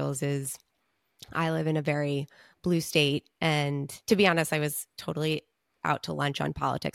is I live in a very blue state. And to be honest, I was totally out to lunch on politics